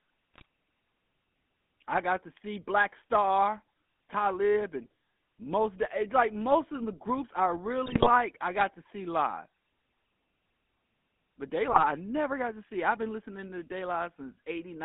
I got to see Black Star, Talib, and most of the, like most of the groups I really like, I got to see live. But De La, I never got to see. I've been listening to De La since 89.